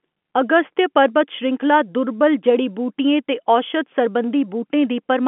अगस्त्य पर्बत श्रृंखला दुर्लभ जड़ी बूटियें ते औशध सरबंधी बूह्‌‌टें दी